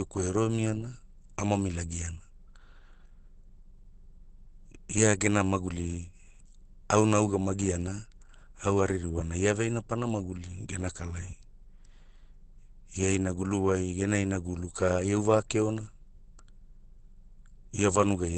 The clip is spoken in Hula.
geku ai e ro e miana, a mamilagiana, ia gena maguli, auna a ugamagiana, au a ririwana ia veaina pana maguli gena kalai, ia e inagulu wai gena inagulu ka ai au va keona, ia vanugai